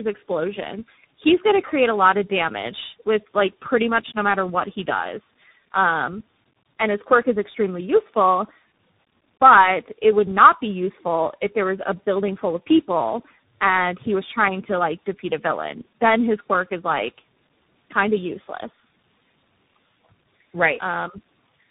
is explosion. He's going to create a lot of damage with like pretty much no matter what he does. Um and his quirk is extremely useful, but it would not be useful if there was a building full of people and he was trying to like defeat a villain. Then his quirk is like kind of useless. Right. Um